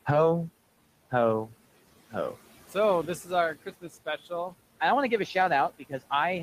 ho ho ho so this is our christmas special i want to give a shout out because i